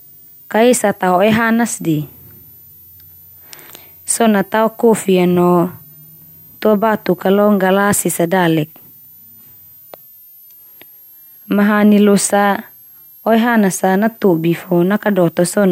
ka esa tao oe hanas de. So na tao kofi a no tua batuk a lo nggalas esa dalek. Mahani losa oe hanas a natobi fo nakadoto so